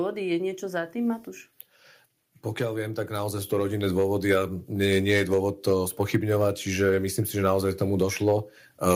dôvody? Je niečo za tým, Matúš? Pokiaľ viem, tak naozaj sú to rodinné dôvody a nie, nie je dôvod to spochybňovať, čiže myslím si, že naozaj k tomu došlo e,